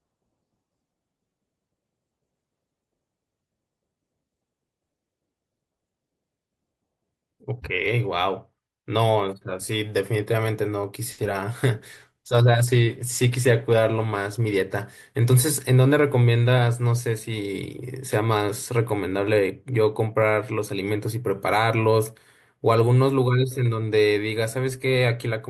Ok, wow. No, o sea, sí, definitivamente no quisiera, o sea, o sea, sí, sí quisiera cuidarlo más mi dieta. Entonces, ¿en dónde recomiendas? No sé si sea más recomendable yo comprar los alimentos y prepararlos o algunos lugares en donde diga, ¿sabes qué? Aquí la